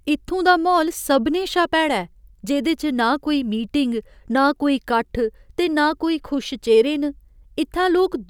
इत्थूं दा म्हौल सभनें शा भैड़ा ऐ, जेह्दे च ना कोई मीटिंग, नां कोई कट्ठ ते ना कोई खुश चेह्‌रे न। इत्थै लोक